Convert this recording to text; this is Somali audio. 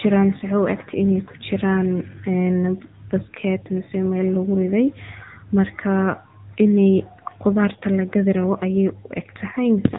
jiraan sax u eg ti inay ku jiraan ee baskeet masii meel laguu riday. Markaa inay qudaarta la gadiraw ayay u eg tahay mis